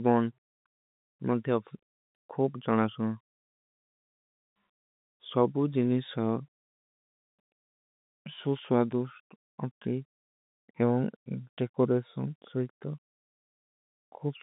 ବୌନ ମୈଂ ଥେଵାଖାର୍ଟ କୋଈ। ବାରେବାବ ସବୂ ଜୀନିସ ହୈ ସୁସ୍ଵାଧିସ୍ଟ ଓଟେ ଏବଂଗ। ଡେକୋରେଶନ ସ୍ଵିଥ୍ଦା କୋଈ ବାରେବାବ